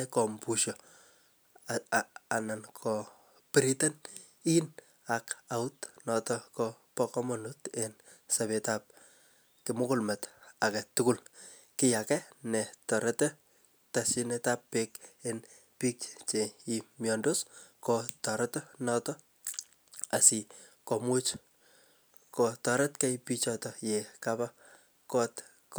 ko breath in and out ak noton ko ba kamanut en sabetab komugul met agetugul kiage netareti tesyinetab bek en chito ko ko tareti noton asikomuch kotareti ke bichoto Yaba